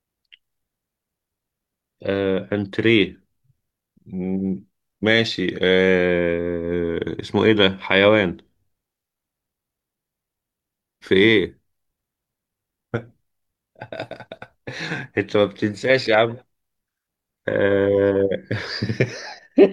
آه أنتريه مم. ماشي آه اسمه إيه ده حيوان في إيه أنت ما بتنساش يا عم آه